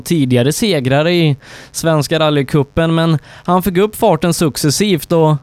tidigare segrare i Svenska rallycupen men han fick upp farten successivt och